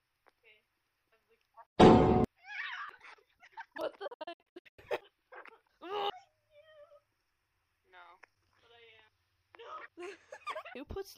what the heck? no. Who puts